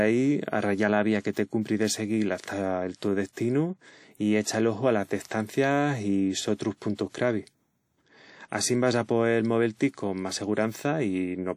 aí, arraya la vía que te cumpri de seguil hata el tu destinu i echa el oju alas destancias i sotrus puntus cravi. Assín vas a poel movel-ti con más segurança i no